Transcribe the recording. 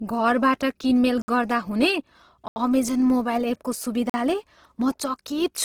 घरबाट किनमेल गर्दा हुने अमेजन मोबाइल एपको सुविधाले म चकित